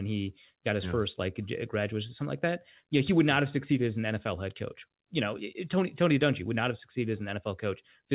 he got his yeah. first like or something like that yeah he would not have succeeded as an nfl head coach you know tony tony dungy would not have succeeded as an nfl coach if